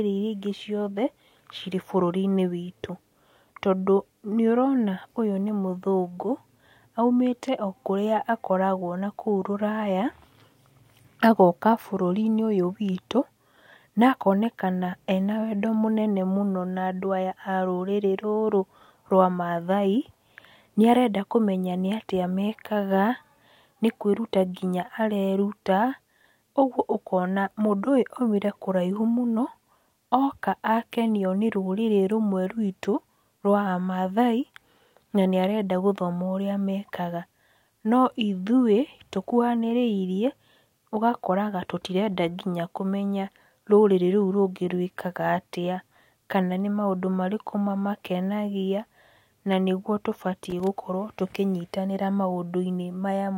irĩa ingĩ ciothe cirĩ bũrũri-inĩ wĩtũ, tondũ nĩ ũrona ũyũ nĩ mũthũngũ, aumĩte o kũrĩa akoragwo na kũu rũraya, agoka bũrũri-inĩ ũyũ witũ na akonekana ena wendo mũnene mũno na andũ aya a rũrĩrĩ rwa Mathai, nĩ arenda kũmenya nĩ atĩa mekaga. Nĩ kwĩruta nginya areruta, ũguo ũkona mũndũ ũyũ aumire kũraihu mũno, oka akenio nĩ rũrĩrĩ rũmwe rwitũ rwa amathai na nĩ arenda gũthoma ũrĩa mekaga. No ithuĩ tũkuhanĩrĩirie, ũgakoraga tũtirenda nginya kũmenya rũrĩrĩ rũu rũngĩ rwĩkaga atĩa, kana nĩ maũndũ marĩkũ mamakenagia, na nĩ guo tũbatiĩ gũkorwo tũkĩnyitanĩra maũndũ-inĩ maya